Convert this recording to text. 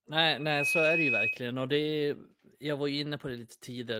Nej, nej, så är det ju verkligen. Och det är, jag var ju inne på det lite tidigare